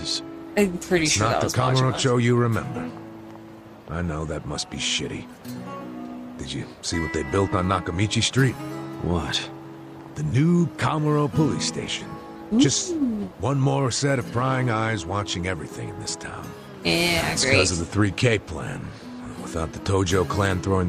is. I'm pretty it's sure not that was the Kamurocho you remember. I know that must be shitty. Did you see what they built on Nakamichi Street? What? The new Kamuro police station. Ooh. Just one more set of prying eyes watching everything in this town. Yeah, That's great. because of the 3K plan. Without the Tojo clan throwing